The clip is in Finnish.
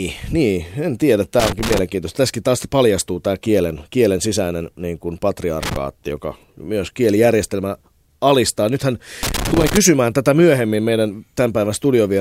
niin, en tiedä, tämä onkin mielenkiintoista. Tässäkin taas paljastuu tämä kielen, kielen sisäinen niin kuin patriarkaatti, joka myös kielijärjestelmä alistaa. Nythän tulen kysymään tätä myöhemmin meidän tämän päivän studiovieraatamme